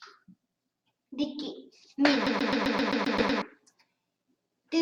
La misa la celebran